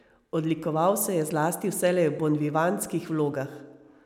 Odlikoval se je zlasti vselej v bonvivantskih vlogah.